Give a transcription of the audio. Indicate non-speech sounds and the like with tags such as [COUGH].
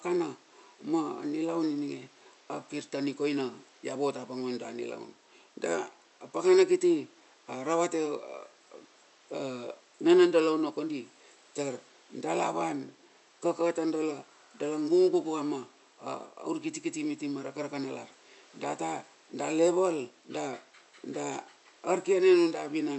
pakana ma nilaun ininge, ap kirta nikoina ia vot apang manu da nilaun. Apakana kiti aravate a nana dala ono kondi. tar dalavan, kaka tar dala gugu ka ma urkitikiti miti ma rakaraka nalar dala, data at [NOISE] ia leval da arkiane nunda vinan